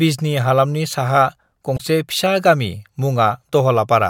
बिजनी हालामनि साहा गंसे फिसा गामि मुङा दहलापारा